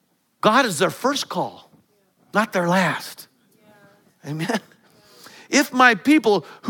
God is their first call, not their last. Amen. If my people